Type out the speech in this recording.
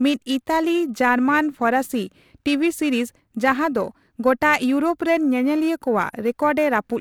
ᱢᱤᱫ ᱤᱛᱟᱞᱤᱼᱡᱟᱨᱢᱟᱱᱼᱯᱷᱚᱨᱟᱥᱤ TV series ᱡᱟᱸᱦᱟ ᱫᱚ ᱜᱚᱴᱟ ᱤᱣᱩᱨᱳᱯ ᱨᱮᱱ ᱧᱮᱧᱮᱞᱤᱭᱟᱹ ᱠᱚᱣᱟᱜ ᱨᱮᱠᱚᱨᱰ ᱮ ᱨᱟᱹᱯᱩᱫ